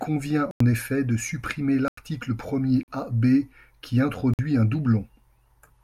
convient en effet de supprimer l’article premier AB, qui introduit un doublon.